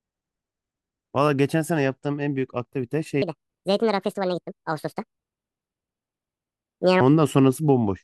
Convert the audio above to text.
Valla geçen sene yaptığım en büyük aktivite şeydi. Zeytinli Rock Festivali'ne gittim Ağustos'ta. Yani ondan sonrası bomboş.